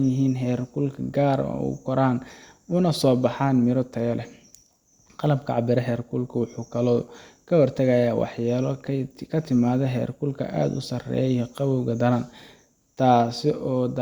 yihiin heerkul gaar ah si ay ugu koraan si caafimaad leh uguna soo baxaan miro tayo leh. Qalabka cabbira heerkulka wuxuu sidoo kale ka hortagayaa waxyeelo ka timaadda kuleylka aad u sarreeya ama qabowga daran, taas oo